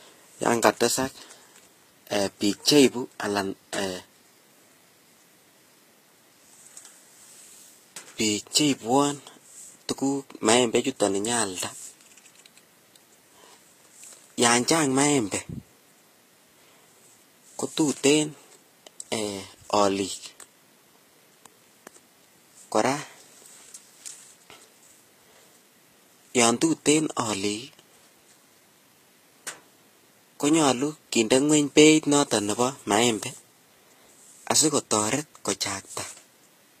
olon katesak bik choton Che ibwon maembe anyon aalda yon Chang maembe ko tuten alik kora yon tuten alik ko nyolu kinde ngwony beit noton nebo maembe asi kotoret kochakta